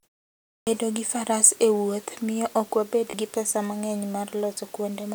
Bedo gi faras e wuoth miyo ok wabed gi pesa mang'eny mar loso kuonde